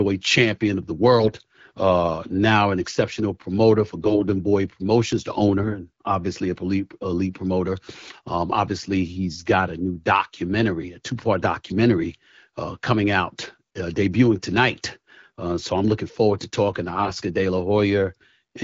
middleweight champion of the world, uh, now an exceptional promoter for Golden Boy Promotions, the owner, and obviously a elite, elite promoter. Um, obviously, he's got a new documentary, a two part documentary uh, coming out, uh, debuting tonight. Uh, so I'm looking forward to talking to Oscar de la Hoya